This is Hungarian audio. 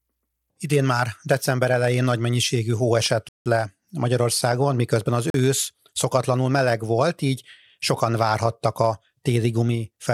Idén már december elején nagy mennyiségű hó esett le Magyarországon, miközben az ősz szokatlanul meleg volt, így sokan várhattak a téli gumi